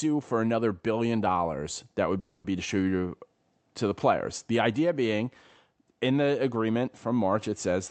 sue for another billion dollars that would be distributed to the players. The idea being in the agreement from March, it says